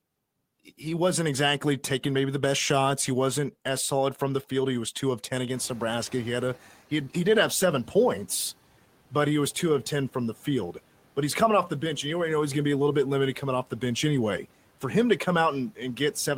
he wasn't exactly taking maybe the best shots. He wasn't as solid from the field. He was two of ten against Nebraska. He had a he had, he did have seven points, but he was two of ten from the field. But he's coming off the bench, and you already know he's going to be a little bit limited coming off the bench anyway. For him to come out and, and get